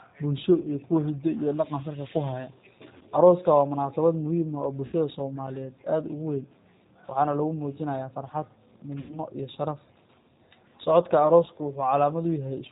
bulsho iyo kuwo hiddo iyo dhaqan salka ku haya. Arooska waa munaasabad muhiim ah oo bulshada Soomaaliyeed aad ugu weyn, waxaana lagu muujinayaa farxad, midnimo iyo sharaf. Socodka arooska wuxuu calaamad u yahay